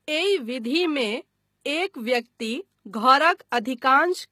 एहि विधिमे एक व्यक्ति घरक अधिकांश